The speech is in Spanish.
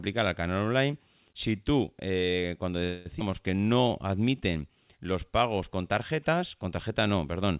aplicar al canal online, si tú, cuando decíamos que no admiten los pagos con tarjetas, con tarjeta no, perdón,